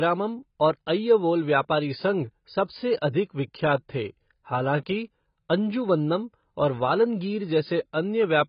मणिग्रामम और अय्यवोल व्यापारी संघ सबसे अधिक विख्यात थे, हालाँकि अंजुवन्नम और वालनगीर जैसे अन्य